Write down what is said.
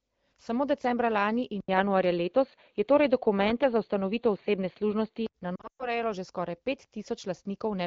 Samo decembra lani in januarja letos je torej dokumente za ustanovitev osebne služnosti na novo urejalo že skoraj pet tisoč lastnikov